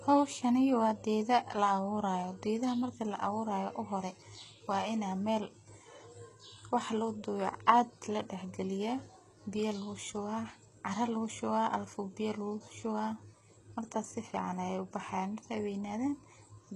Howshani wa gedo la aburaya, geda marki la aburayo wa ina mel lugudubo, ceg ladax galiya biya lugu shuba cara lugu shuba alafu alafu biya lugu shushuba markas safican ay ubaxayin markay weynadhan